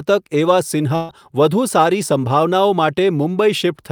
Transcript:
સ્નાતક એવા સિન્હા વધુ સારી સંભાવનાઓ માટે મુંબઈ શિફ્ટ